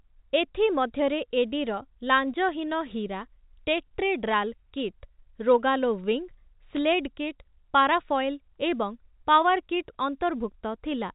ଏଥିମଧ୍ୟରେ ଏଡିର ଲାଞ୍ଜହୀନ ହୀରା, tetrahedral kite, Rogallo wing, sled kite, parafoil ଏବଂ ପାୱାର୍ କିଟ୍ ଅନ୍ତର୍ଭୁକ୍ତ ଥିଲା